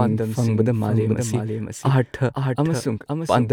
ꯄꯥꯟꯗꯝꯁꯤꯡ ꯐꯪꯕꯗ ꯃꯥꯂꯦꯝ ꯑꯁꯤ ꯑꯥꯔꯊ ꯑꯃꯁꯨꯡ